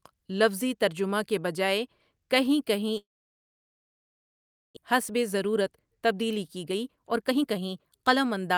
لفظی ترجمہ کے بہ جائے کہیں کہیں حسبِ ضرورت تبدیلی کی گئی اورکہیں کہیں قلم انداز